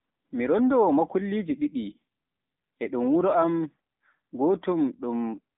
mi rondo makullije ɗiɗi, e ɗun wuro am, gootum ɗun